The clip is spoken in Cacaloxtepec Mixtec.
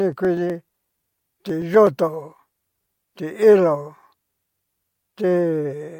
kuiti ti'yoto, ti'ilo, ti